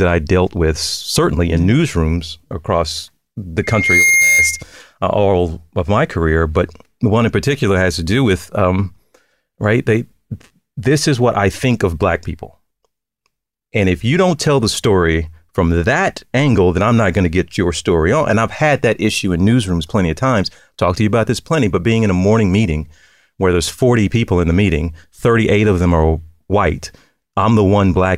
that I dealt with certainly in newsrooms across the country over the past uh, all of my career, but the one in particular has to do with um, right. They this is what I think of black people, and if you don't tell the story from that angle, then I'm not going to get your story on. And I've had that issue in newsrooms plenty of times. Talked to you about this plenty, but being in a morning meeting where there's 40 people in the meeting, 38 of them are white. I'm the one black